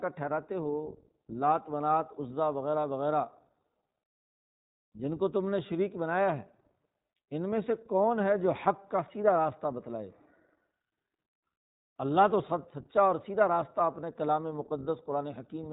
کا ٹھہراتے ہو لات منات عزا وغیرہ وغیرہ جن کو تم نے شریک بنایا ہے ان میں سے کون ہے جو حق کا سیدھا راستہ بتلائے اللہ تو سچا اور سیدھا راستہ اپنے کلام مقدس قرآن حکیم